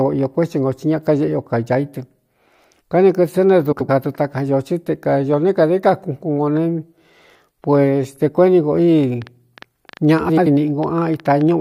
iō kuétsi nko ti ñakáaꞌe io kaya í tɨ káne kɨtɨ sá ne duka tɨ takañōtsí te kaī né kadé ka kunkun nko ne puest te kuéꞌni nko i ñaꞌá di nīꞌi ngo án itañúꞌu